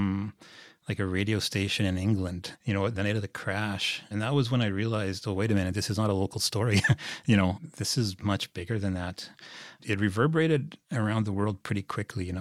from like a radio station in England, you know, the night of the crash. And that was when I realized, oh, wait a minute, this is not a local story. you know, this is much bigger than that. It reverberated around the world pretty quickly, you